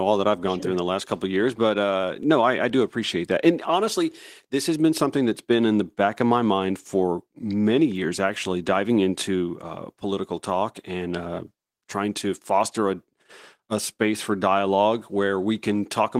all that I've gone sure. through in the last couple of years, but uh, no, I, I, do appreciate that. And honestly, this has been something that's been in the back of my mind for many years. Actually, diving into uh, political talk and uh, trying to foster a, a space for dialogue where we can talk